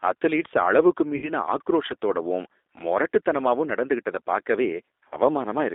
athletes அளவுக்கு மீறின ஆக்ரோஷத்தோடவும் மொரட்டுத்தனமாவும் நடந்துக்கிட்டதை பாக்கவே அவமானமா